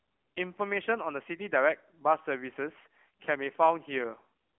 information on the City Direct bus services can be found here